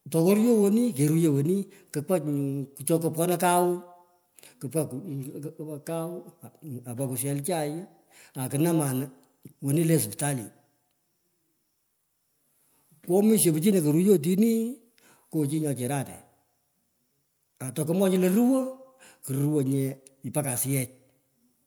tokaruyoo wani. keruyou wani. kupkaa yuu tokopwonoy kau kupka nyu kupka kau apka kushe chai akunamani nyini le siptali kwomisho pichini koruyo otini ng'oo chi yo chirate. Atokomwochi le ruwo kuronye mpaka asiyech